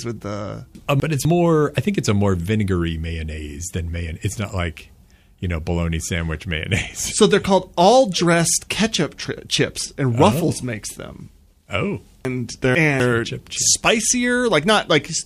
with the. But it's a more I think it's a more vinegary mayonnaise than mayonnaise. It's not like you know, bologna sandwich mayonnaise. So they're called all dressed ketchup tri- chips, and oh. Ruffles oh. makes them. Oh. And they're spicier, like not like